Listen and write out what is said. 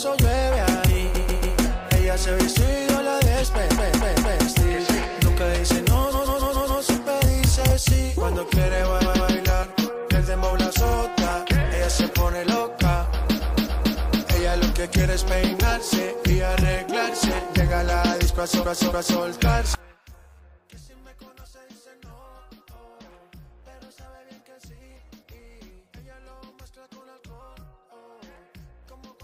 que quiere peinarse y arreglarse. Llega la disco a soltarse. Que si me conoce dice no, oh, pero sabe bien que sí.